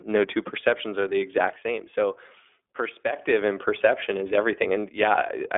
No two perceptions are the exact same. So perspective and perception is everything. And yeah, I